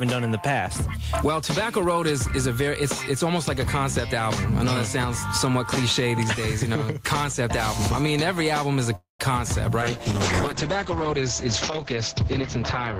done in the past? Well, Tobacco Road is is a very it's it's almost like a concept album. I know that uh-huh. sounds somewhat cliche these days, you know, concept album. I mean, every album is a concept, right? No doubt. But Tobacco Road is is focused in its entirety.